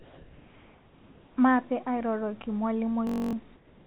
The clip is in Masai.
Maape airoroki mwalimoi lang'